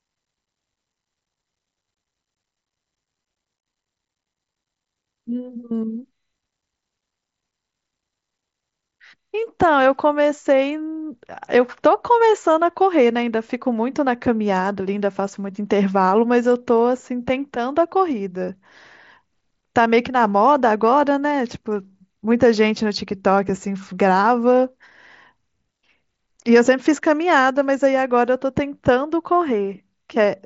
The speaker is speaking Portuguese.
Uhum. Então, eu comecei. Eu tô começando a correr, né? Ainda fico muito na caminhada, ali, ainda faço muito intervalo, mas eu tô, assim, tentando a corrida. Tá meio que na moda agora, né? Tipo, muita gente no TikTok, assim, f- grava. E eu sempre fiz caminhada, mas aí agora eu tô tentando correr, que é-